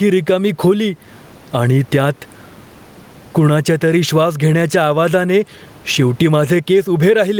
रिकामी खोली आणि त्यात कुणाच्यातरी श्वास घेण्याच्या आवाजाने शेवटी माझे केस उभे राहिले.